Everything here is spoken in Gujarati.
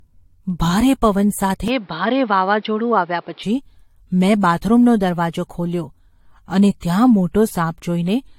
ભારે પવન સાથે ભારે વાવાઝોડું આવ્યા પછી, મેં બાથરૂમનો દરવાજો ખોલ્યો અને ત્યાં મોટો સાપ જોઈને